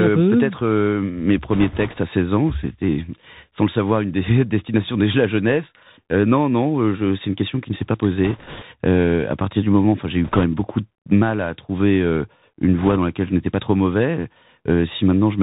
Peut-être mes premiers textes à 16 ans, c'était, sans le savoir, une destination déjà la jeunesse. non, non, c'est une question qui ne s'est pas posée. à partir du moment, enfin, j'ai eu quand même beaucoup de mal à trouver une voie dans laquelle je n'étais pas trop mauvais. si maintenant je